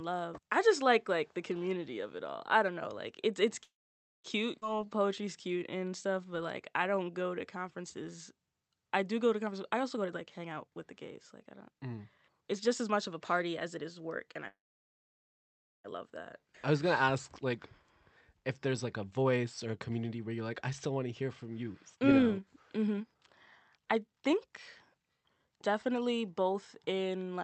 love i just like like the community of it all i don't know like it's it's cute know poetry's cute and stuff but like i don't go to conferences i do go to conferences i also go to like hang out with the gays like i don't mm. it's just as much of a party as it is work and i love that i was gonna ask like if there's like a voice or a community where you're like, I still want to hear from you, you mm. know? hmm I think definitely both in